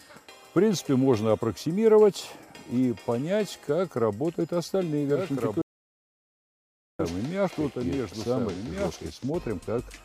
В принципе, можно аппроксимировать и понять, как работают остальные вершинки. То самой мягкой и самой жесткой. Смотрим, как